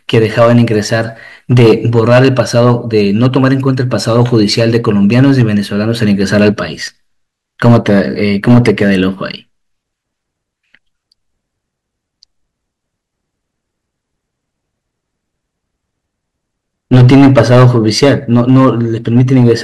que dejaban ingresar, de borrar el pasado, de no tomar en cuenta el pasado judicial de colombianos y venezolanos al ingresar al país. ¿Cómo te, eh, cómo te queda el ojo ahí? No tienen pasado judicial, no, no les permiten ingresar